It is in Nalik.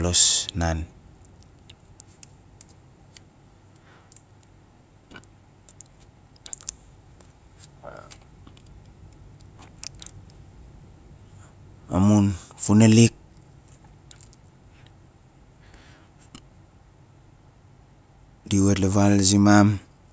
volas nan amun funalk di wat to val zmam